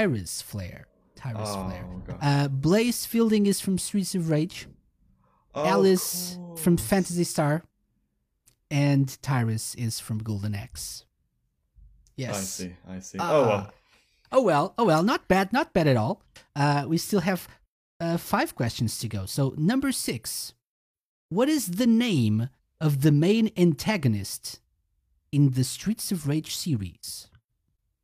Tyris Flare. Tyris oh, Flare. Uh, Blaze Fielding is from Streets of Rage. Oh, Alis course. from Phantasy Star. And Tyris is from Golden Axe. Yes. I see. I see. Uh, oh well. Oh well. Oh well. Not bad. Not bad at all. Uh, we still have uh, five questions to go. So number six. What is the name of the main antagonist in the Streets of Rage series?